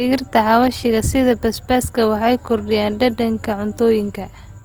Dhirta xawaashka sida basbaaska waxay kordhiyaan dhadhanka cuntooyinka.